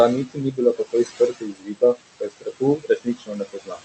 niti ni bilo tako iz trte izvito, saj strahu resnično ne pozna.